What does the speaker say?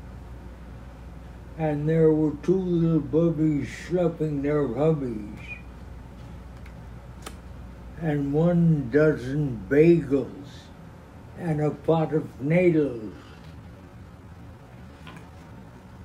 And there were two little bubbies slapping their hubbies and one dozen bagels and a pot of noodles,